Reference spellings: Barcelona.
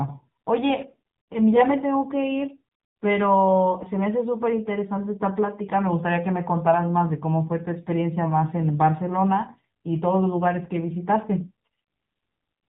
Oye, em, ya me tengo que ir, pero se me hace súper interesante esta plática. Me gustaría que me contaras más de cómo fue tu experiencia más en Barcelona y todos los lugares que visitaste.